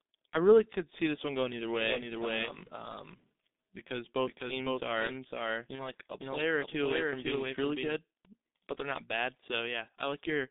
I really could see this one going either way um, because both teams are you like a player or two away from being truly good, but they're not bad. So yeah, I like your